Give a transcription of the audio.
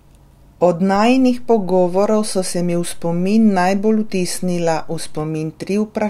Od najinih pogovorov so se mi v spomin najbolj vtisnila v spomin tri